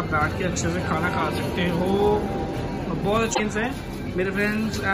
आप बैठ के अच्छे से खाना खा सकते हो और बहुत अच्छा एम्बियंस है मेरे फ्रेंड्स